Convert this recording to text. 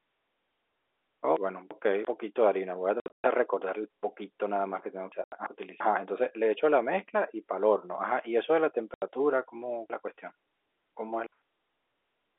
Ok, bueno, un poquito de harina. Voy a tratar de recordar el poquito nada más que tengo que utilizar. Ajá, entonces le echo la mezcla y para el horno. Ajá, y eso de la temperatura, ¿cómo, cómo es la cuestión?